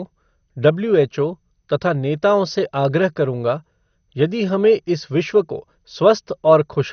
WHO तथा नेताओं से आग्रह करूंगा, यदि हमें इस विश्व को स्वस्थ और